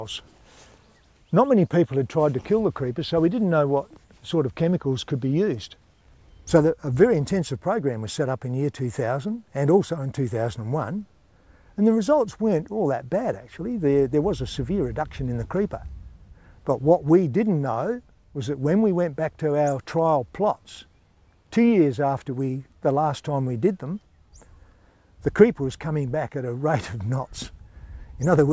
Not many people had tried to kill the creeper, so we didn't know what sort of chemicals could be used. So the, a very intensive program was set up in year 2000 and also in 2001 and the results weren't all that bad actually. There, there was a severe reduction in the creeper. But what we didn't know was that when we went back to our trial plots, two years after we, the last time we did them, the creeper was coming back at a rate of knots. In other